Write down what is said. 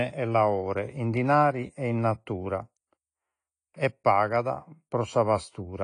e in dinari e in natura, e pagat pro sa pastura,